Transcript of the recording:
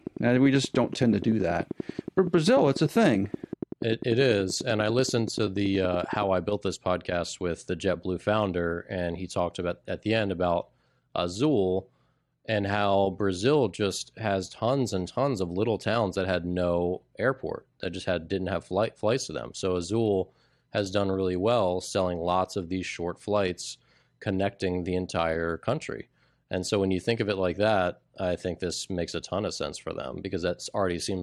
and we just don't tend to do that. But Brazil, it's a thing. It, it is. And I listened to the uh, How I Built This podcast with the JetBlue founder, and he talked about at the end about Azul and how Brazil just has tons and tons of little towns that had no airport, that just had didn't have flight flights to them. So Azul has done really well selling lots of these short flights connecting the entire country. And so when you think of it like that, I think this makes a ton of sense for them because that already seems